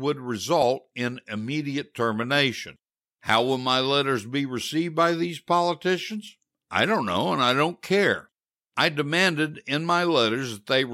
would result in immediate termination. How will my letters be received by these politicians? I don't know, and I don't care. I demanded in my letters that they